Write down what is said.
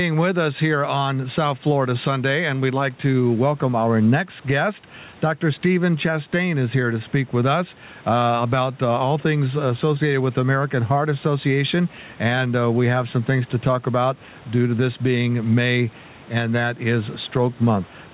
being with us here on South Florida Sunday, and we'd like to welcome our next guest. Dr. Stephen Chastain is here to speak with us uh, about uh, all things associated with American Heart Association, and uh, we have some things to talk about due to this being May, and that is Stroke Month.